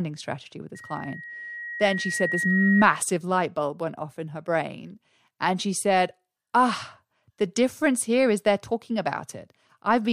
strategy with this client, then she said this massive light bulb went off in her brain. And she said, Ah, the difference here is they're talking about it. I've been